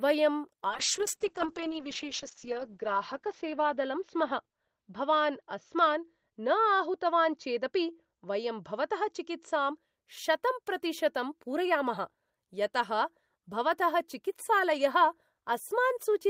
वयं आश्वस्तिकम्पेनीविशेषस्य ग्राहकसेवादलं स्मः, भवान् अस्मान् न आहूतवान् चेदपि वयं भवतः चिकित्सां शतं प्रतिशतं पूरयामः। यतः भवतः चिकित्सालयः अस्मान्